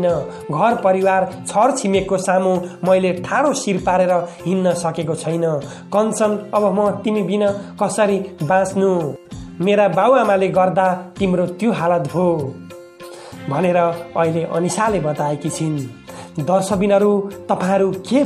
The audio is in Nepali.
घर परिवार छरछिमेकको सामु मैले ठाडो शिर पारेर हिँड्न सकेको छैन कञ्चन अब म तिमी बिना कसरी बाँच्नु मेरा बाउआमाले गर्दा तिम्रो त्यो हालत हो भनेर अहिले अनिसाले बताएकी छिन् दर्शबिनहरू तपाईँहरू के